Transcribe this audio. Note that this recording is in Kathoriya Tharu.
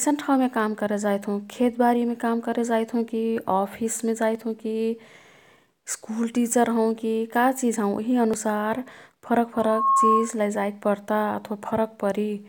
कैसन ठाउँमे काम करे जाईत् हुँ। खेतबारीम् काम करे जाईत् हुँ की, अफिसमे जाईत् हुँ की, स्कुल टिचर हौँ की का चिज हौँ उही अनुसार फरक फरक चिज लैजाईक् पर्ता अथवा फरक परी।